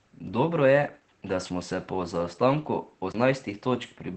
Dobro je, da smo se po zaostanku osemnajstih točk